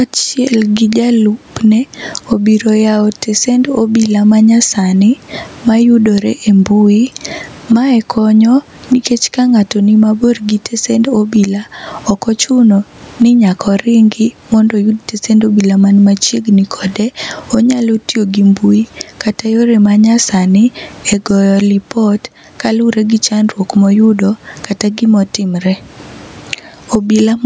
kaachiel gi jalupne obiro yawo tesend obila manyasani mayudore e mbui. Mae konyo nikech kang'ato nimabor gi tesend obila, ok ochuno ni nyaka oringi mondo oyud tesend obila man machiegni kode. Onyalo tiyo gi mbui, kata yore manyasani egoyo lipot kaluwore gi chandruok moyudo kata gima otimre. Obila